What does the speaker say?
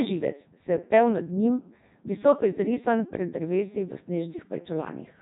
neživec se je pel nad njim, visoko izrisan pred drevesi v snežnih pajčolanih.